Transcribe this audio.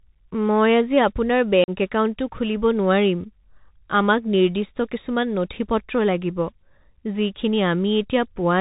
মই আজি আপোনাৰ বেংক একাউণ্টটো খুলিব নোৱাৰিম। আমাক নিৰ্দিষ্ট কিছুমান নথিপত্ৰ লাগিব যিখিনি আমি এতিয়া পোৱা